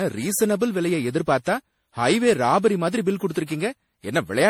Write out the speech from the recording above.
Reasonable விலையை எதிர்பார்த்தா, highway robbery மாதிரி பில் குடுத்துருக்கீங்க! என்ன